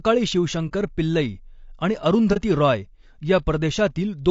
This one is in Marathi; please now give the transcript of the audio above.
तकाऴि शिवशंकर पिल्लै आणि अरुंधती रॉय या प्रदेशातील